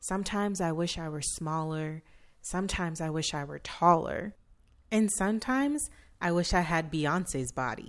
Sometimes I wish I were smaller. Sometimes I wish I were taller. And sometimes I wish I had Beyonce's body.